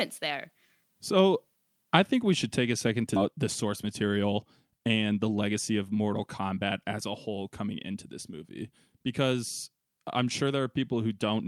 there. So I think we should take a second to about the source material and the legacy of Mortal Kombat as a whole coming into this movie. Because I'm sure there are people who don't